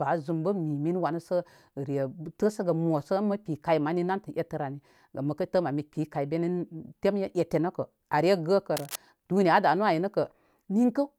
ba zum bə mi min wanə sə re təsəgə mo sə ən mə kpə kay mani namtə ettər ani. Gam məkə tə mən mi kpə kay beni teme tetə nəkə a re gəkərə. Duniya a danu ay nəkə ninkə